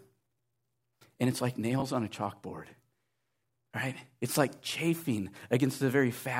and it's like nails on a chalkboard. Right? It's like chafing against the very